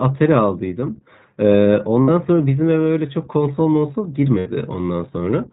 Atari aldıydım. Ee, ondan sonra bizim eve öyle çok konsol monsol girmedi ondan sonra.